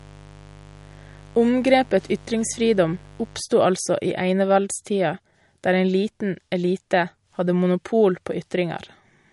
Omgrepet ytringsfridom oppstod altså i einevaldstida, der ein liten elite hadde monopol på ytringar.